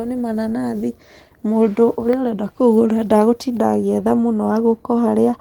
nĩ mananathi, mũndũ ũrĩa ũrenda kũgũra ndagũtinda agĩetha mũno, agũka o harĩa